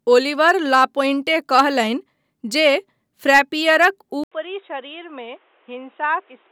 Oliver Lapointe कहलनि जे फ्रैपीयरक ऊपरी शरीरमे 'हिँसाक